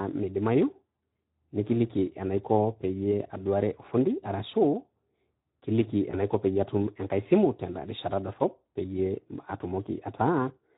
meidimayu, nikiliki enaiko peiyie aduare olfundi arashu kiliki enaiko peyie atum enkai simu tena rishata dorop, peiyee atumoki ataa